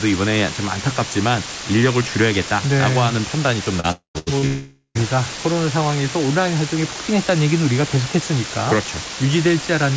이번에 참 안타깝지만 인력을 줄여야겠다라고 네. 하는 판단이 좀 나왔다라고 볼수 뭐 있는 됩니다. 코로나 상황에서 온라인 활동이 폭증했다는 얘기는 우리가 계속했으니까 그렇죠. 유지될지 알았는데